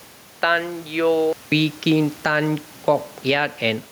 Tan Leo Wee Hin Tay Koh Yat and